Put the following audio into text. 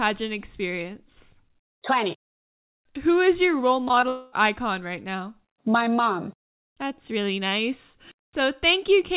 pageant experience? 20. Who is your role model icon right now? My mom. That's really nice. So, thank you,